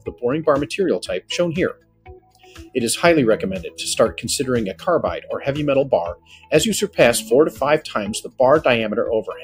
the boring bar material type shown here. It is highly recommended to start considering a carbide or heavy metal bar as you surpass 4 to 5 times the bar diameter overhang.